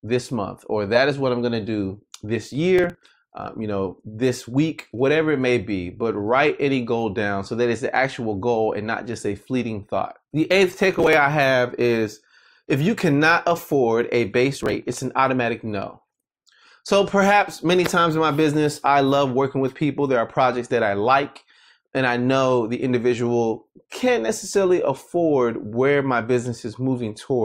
this month, or that is what I'm going to do this year, um, you know, this week, whatever it may be. But write any goal down so that it's the actual goal and not just a fleeting thought. The eighth takeaway I have is if you cannot afford a base rate, it's an automatic no. So perhaps many times in my business, I love working with people. There are projects that I like, and I know the individual can't necessarily afford where my business is moving towards